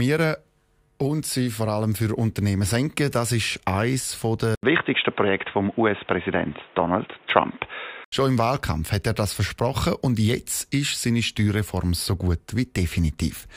reformieren und sie vor allem für Unternehmen senken. Das ist eines der wichtigsten Projekte vom US-Präsident Donald Trump. Schon im Wahlkampf hat er das versprochen und jetzt ist seine Steuerreform so gut wie definitiv.